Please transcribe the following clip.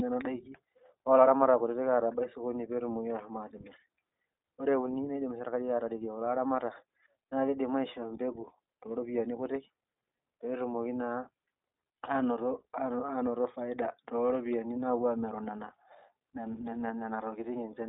nena naikin oo ilaramatak kutitik pee etumoki ashom aatimir, ore uni naidim serikali naa kidim aishoo empeku too iropiyiani kutik, pee etum naa anoto faida tenepuo amir